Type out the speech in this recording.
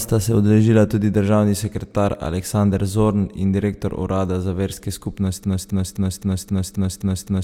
sta se udeležila tudi državni sekretar Aleksander Zorn in direktor Urada za verske skupnosti